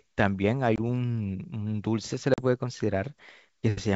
también hay un, un dulce, se le puede considerar, que se